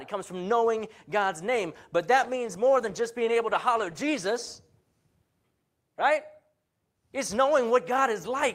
It comes from knowing God's name. But that means more than just being able to holler Jesus, right? It's knowing what God is like.